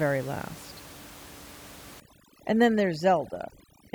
very last. And then there's Zelda, an